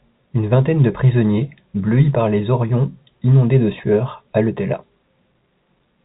Une vingtaine de prisonniers, bleuis par les horions, inondés de sueur, haletaient là.